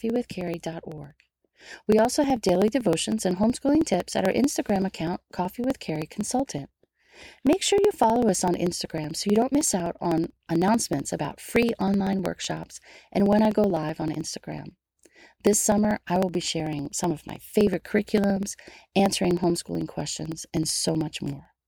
coffeewithcarrie.org. We also have daily devotions and homeschooling tips at our Instagram account, Coffee with Carrie Consultant. Make sure you follow us on Instagram so you don't miss out on announcements about free online workshops and when I go live on Instagram. This summer, I will be sharing some of my favorite curriculums, answering homeschooling questions, and so much more.